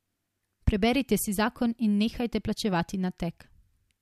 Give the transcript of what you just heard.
Preberite si zakon in nehajte plačevati nateg.